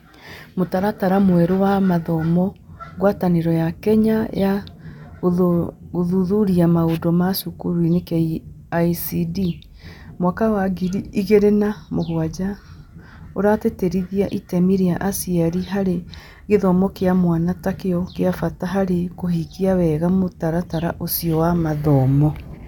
Mũtaratara mwerũ wa mathomo (Ngwatanĩro ya Kenya ya Gũthuthuria Maũndũ ma Cukurunĩ - KICD) mwaka wa ngiri igĩrĩ na mũgwanja) ũratĩtĩrithia itemi rĩa aciari harĩ gĩthomo kĩa mwana ta kĩo kĩa bata harĩ kũhingia wega mũtaratara ũcio wa mathomo.